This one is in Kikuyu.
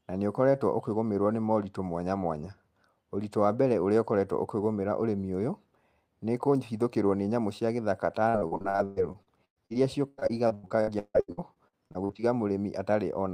na nĩ ũkoretwo ũkĩgũmĩrwo nĩ moritũ mwanya mwanya. Ũritũ wa mbere ũrĩa ũkoretwo ũkĩgũmĩra ũrimi ũyũ, nĩ kũhithũkĩrwo nĩ nyamũ cia gĩthaka ta nũgũ na therũ, iria ciũkaga igathũkangia marigũ, na gũtiga mũrĩmi atarĩ o